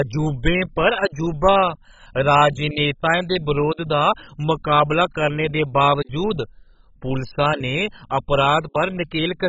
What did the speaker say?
अजूबें चा अजूबा, राजनेताएं दे बरोध दा मकाबला करने दे बावजूद पुलसा ने अपराध पर नकेल